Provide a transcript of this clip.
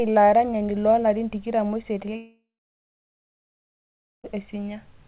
ilo aranyani loo larin tikitam osiet Isinya